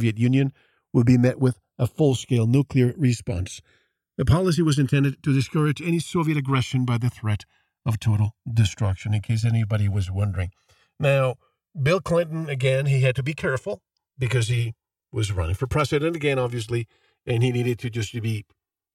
Union would be met with a full scale nuclear response. The policy was intended to discourage any Soviet aggression by the threat of total destruction, in case anybody was wondering. Now, Bill Clinton, again, he had to be careful because he was running for president again, obviously, and he needed to just be